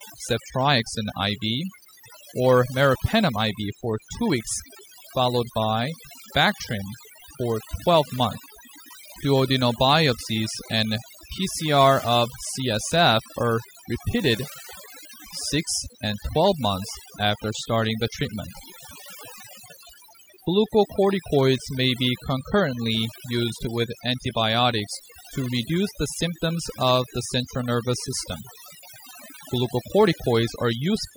ceftriaxone IV or meropenem IV for 2 weeks followed by Bactrim for 12 months. Duodenal biopsies and PCR of CSF are repeated 6 and 12 months after starting the treatment. Glucocorticoids may be concurrently used with antibiotics to reduce the symptoms of the central nervous system. Glucocorticoids are useful